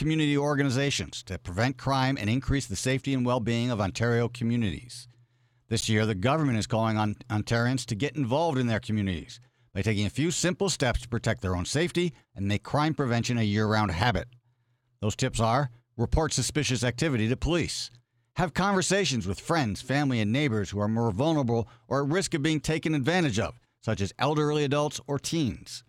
community organizations to prevent crime and increase the safety and well being of Ontario communities. This year, the government is calling on Ontarians to get involved in their communities by taking a few simple steps to protect their own safety and make crime prevention a year round habit. Those tips are report suspicious activity to police, have conversations with friends, family, and neighbors who are more vulnerable or at risk of being taken advantage of, such as elderly adults or teens,